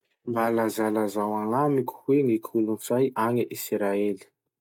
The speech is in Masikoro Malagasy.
Mba lazalazao agnamiko hoe ny kolotsay agny Israely?